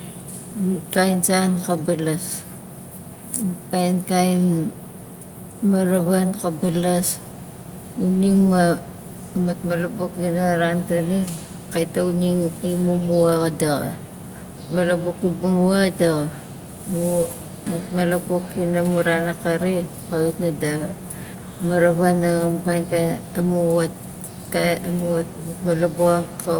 amu kain san ka balas amu kain kain maravan ka balas xuning ma matmalabuk ila ran taning kait na xuning imumua xa daxa matmalabuk imumua ka daxa mu malabuxin ina mu ran akari kawit na daxa maravanang, kain kain amu wat kai- amu wat matmalabuxang kai